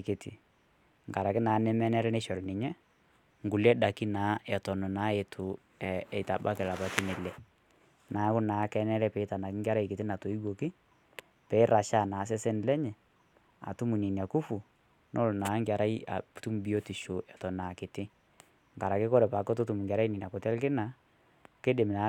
kitii. Ng'araki naa nimenere neishori ninye kulee ndaakin naa etoon eitabaki laapatin le elee. Naaku naa keneree pee eitanakii nkerrai kitii naitoioki pee rashaa naa sesen lenye atuum enia nkuvuu lenoo naa nkerrai atuum biotisho etoon aa kitii. Ng'araki kore paa atuu otuum nkerrai neni kutii elkina keidiim naa